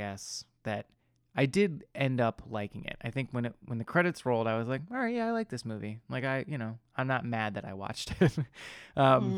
guess that I did end up liking it. I think when it when the credits rolled, I was like, all right, yeah, I like this movie. Like I, you know, I'm not mad that I watched it. um,